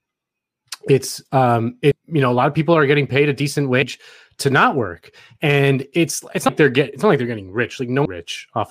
it's um, it's you know a lot of people are getting paid a decent wage to not work. And it's it's not like they're get it's not like they're getting rich. Like no rich off